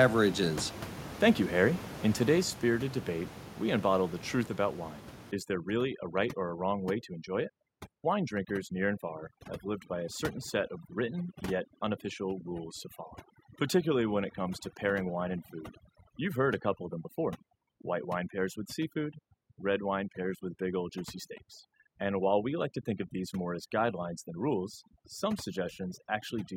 beverages. Thank you, Harry. In today's spirited debate, we unbottle the truth about wine. Is there really a right or a wrong way to enjoy it? Wine drinkers near and far have lived by a certain set of written yet unofficial rules to follow, particularly when it comes to pairing wine and food. You've heard a couple of them before. White wine pairs with seafood, red wine pairs with big old juicy steaks. And while we like to think of these more as guidelines than rules, some suggestions actually do